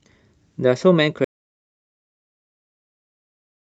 there are so many